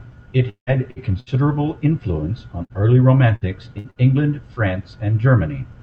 It had a considerable influence on early Romantics in England, France and Germany.